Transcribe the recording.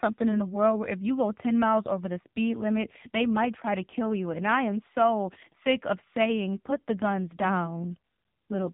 something in a world where if you go 10 miles over the speed limit, they might try to kill you. And I am so sick of saying, put the guns down, little